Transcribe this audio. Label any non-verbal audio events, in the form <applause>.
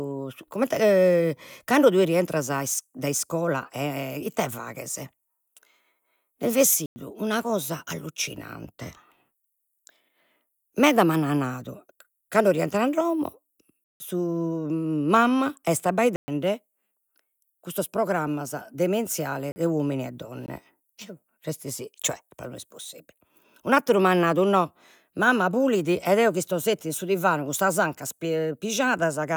nadu, <hesitation> comente <hesitation> cando tue rientras <hesitation> dai iscola <hesitation> e ite faghes, est bessidu una cosa allucinante, meda m'an nadu, cando rientro a domo su <hesitation> mamma est abbaidende custos programmas demenziales de uomini e donne, eo restesi cioè <unintelligible> no est possibile, un'atteru m'at nadu, no mamma pulit ed eo isto settidu in su divanu cun sas ancas pi- pijadas ca